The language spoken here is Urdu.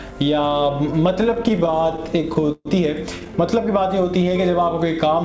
یا مطلب کی بات ایک ہوتی ہے مطلب کی بات یہ ہوتی ہے کہ جب آپ کو کوئی کام